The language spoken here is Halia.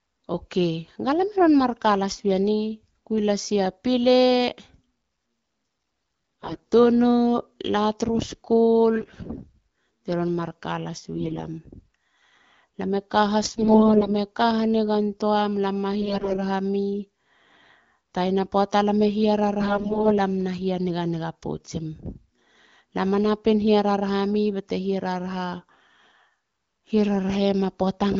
Ok. galam i ron mar kalas wi eni. kui lasi a pile. a tonou. la turu skul. tiron mar ka las wi lam. Lam e kahas mo. lam e ka hanigan tuam. ma hiararaha mi. tayina poata lam e hiararaha mou. lam e niga poutsim. lam ma napin hia raraha mi ba te. raraheiema poata